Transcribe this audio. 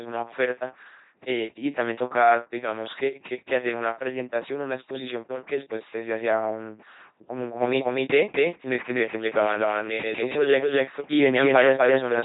una oferta. eh, y también toca, digamos, que, que, que hacer una presentación, una exposición, porque después se, se hacía un, como un comité en el que te juzgaban eh, tu proyecto y venían varias personas